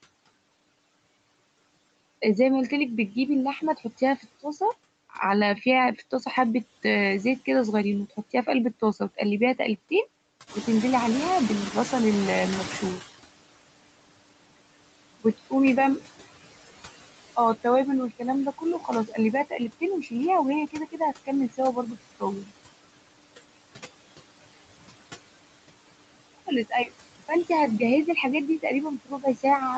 زي ما قلت لك بتجيبي اللحمه تحطيها في الطاسه على فيها في الطاسه حبه آه، زيت كده صغيرين وتحطيها في قلب الطاسه وتقلبيها تقلبتين وتنزلي عليها بالبصل ال- المبشور وتقومي بقى اه التوابل والكلام ده كله وخلاص قلبيها تقلبتين وشيليها وهي كده كده هتكمل سوا برضو في الطاجن خالص ايوه فانت هتجهزي الحاجات دي تقريبا في ربع ساعه عشر